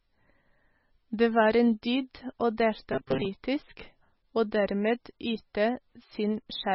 Det var en dyd å delta politisk og dermed yte sin